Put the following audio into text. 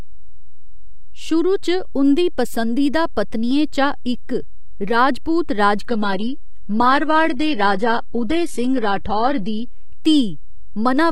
शुरू च उं'दी पसंदीदा पत्नियें चा इक राजपूत राजकमारी, मारवाड़ दे राजा उदय सिंह राठौर दी धीऽ,